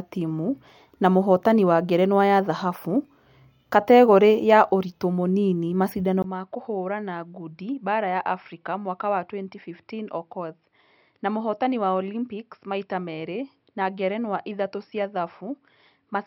timũ na mũhotani wa ngerenwa ya dhahabu kategore ya ũritũ mũnini mashidano ma kũhũrana ngundi baara ya africa mwaka wa 2015 okoth. Na mũhotani wa Olympics maita merĩ na ngerenwa ithatũ cia dhabu